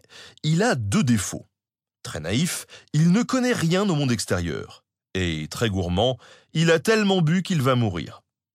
il a deux défauts. Très naïf, il ne connaît rien au monde extérieur. Et très gourmand, il a tellement bu qu'il va mourir.